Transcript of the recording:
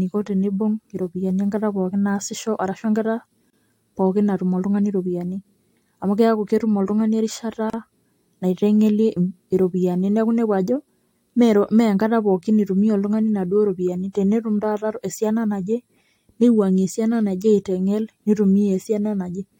eniko teibung' iropiyiani enkata pookin naasisho arashu enkata pookin natum oltungani iropiyiani amu keeku ketum oltungani erishata naitenkelie iropiyiani neeku inepu ajo mee enkata pookin itumiya oltungani inaauduo ropiyiani, tenetum taata esiana naje niwuangie taata esiana naje nitumiya esiana naje